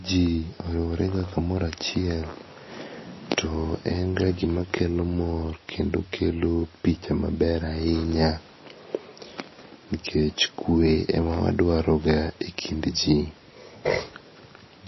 jii oriworega kamoro achiel to en ga gima kelo mor kendo kelo picha maber ainya nikech kue ema waduaroga e kind jii.